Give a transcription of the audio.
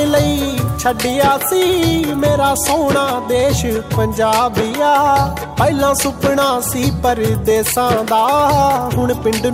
ਲਈ ਛੱਡਿਆ ਸੀ ਮੇਰਾ ਸੋਹਣਾ ਦੇਸ਼ ਪੰਜਾਬੀਆ ਪਹਿਲਾਂ ਸੁਪਨਾ ਸੀ ਪਰਦੇਸਾਂ ਦਾ ਹੁਣ ਪਿੰਡ